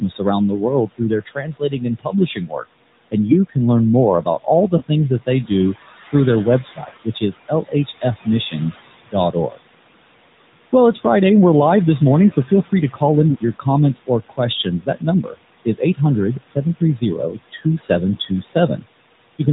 around the world through their translating and publishing work. And you can learn more about all the things that they do through their website, which is lhfmissions.org. Well, it's Friday and we're live this morning, so feel free to call in with your comments or questions. That number is 800 730 2727. You can